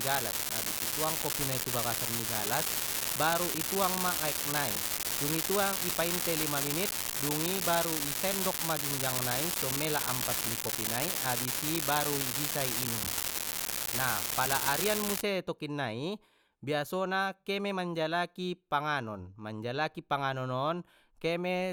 galas abis i tuang kopi nai tu bagasan ni galas baru ituang ma aek nai dung i tuang i painte lima minit dungi i baru i sendok ma ginjang nai so mela ampas ni kopi nai abis i baru bisa i minum na pala arian muse tokinnai biasona kei mei manjalaki panganon manjalaki panganon on ke mei